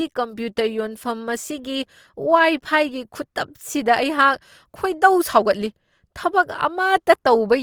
Computer ꯌꯣꯟꯐꯝ ꯑꯁꯤꯒꯤ ꯋꯥꯏꯐꯥꯏꯒꯤ ꯈꯨꯇꯞꯁꯤꯗ ꯑꯩꯍꯥꯛ ꯈꯣꯏꯗꯧ ꯁꯥꯎꯒꯠꯂꯤ꯫ ꯊꯕꯛ ꯑꯃꯇ ꯇꯧꯕ